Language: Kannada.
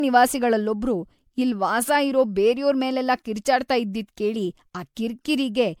ನಿವಾಸಿಗಳಲ್ಲೊಬ್ರು ಇಲ್ಲ್‌ ವಾಸ ಇರೋ ಬೇರ್ಯೋರ್‌ ಮೇಲೆಲ್ಲ ಕಿರ್ಚಾಡ್ತಾ ಇದ್ದಿದ್‌ ಕೇಳಿ ಆ ಕಿರ್ಕಿರಿಗೆ